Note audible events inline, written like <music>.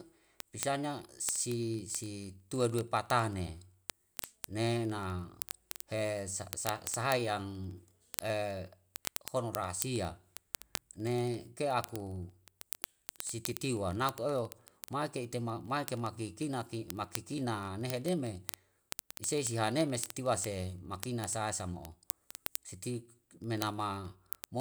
pisanya si <hesitation> tue due patane. Nena he sayang <hesitation> hono rahasia ne aku sititiwa naku eo maike itema maike ma kikinati ma kikina ne hede me isei si haneme si tiwa se makina sai samo si ti menama